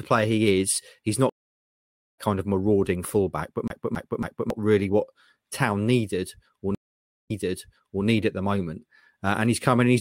of player he is. He's not kind of marauding fullback, but not really what Town needed or need at the moment. Uh, and he's come and he's